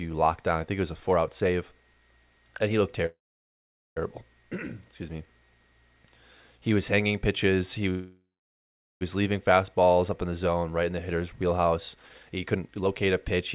lock down. I think it was a four out save, and he looked terrible. Excuse me. He was hanging pitches. He was leaving fastballs up in the zone, right in the hitter's wheelhouse. He couldn't locate a pitch. He